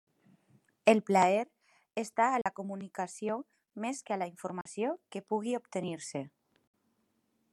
El plaer està a la comunicació més que a la informació que pugui obtenir-se.